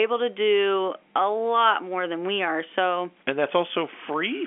able to do a lot more than we are. So and that's also free